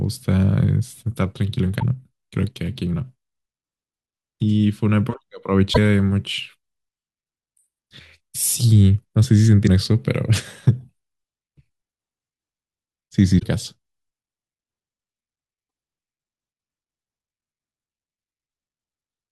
gusta este, estar tranquilo en ¿no? Creo que aquí no. Y fue una época que aproveché mucho. Sí, no sé si sentirme eso, pero sí, sí, el caso.